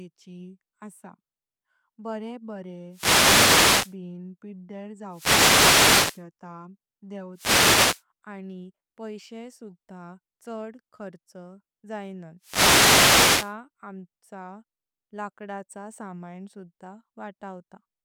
जरूरीची आस। बरे बरे टायटल्स बिन पिडयार जाऊपाचि शक्त्या देवता आनी पैशे सुधा चड खर्च जायना। तसत आमचा लकडाचा समाईन सुधा वाटावता।